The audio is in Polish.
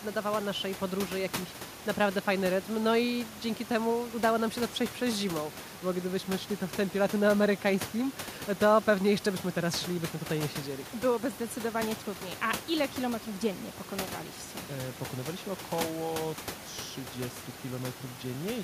nadawała naszej podróży jakiś naprawdę fajny rytm. No i dzięki temu udało nam się to przejść przez zimą, bo gdybyśmy szli to w tempie latynoamerykańskim, to pewnie jeszcze byśmy teraz szli i byśmy tutaj nie siedzieli. Byłoby zdecydowanie trudniej. A ile kilometrów dziennie pokonywaliście? E, pokonywaliśmy około 30 km dziennie,